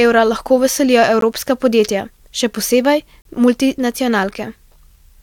evra lahko veselijo evropska podjetja, še posebej multinacionalke.